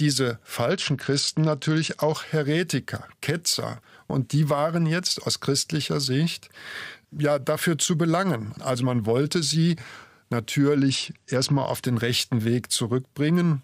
diese falschen Christen natürlich auch Heretiker, Ketzer. Und die waren jetzt aus christlicher Sicht ja dafür zu belangen. Also man wollte sie natürlich erstmal auf den rechten Weg zurückbringen,